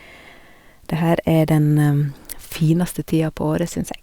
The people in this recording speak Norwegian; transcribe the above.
Det her er den fineste tida på året, syns jeg.